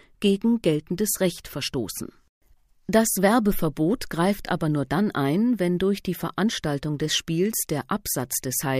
gegen geltendes Recht verstoßen. Das Werbeverbot greift aber nur dann ein, wenn durch die Veranstaltung des Spiels der Absatz des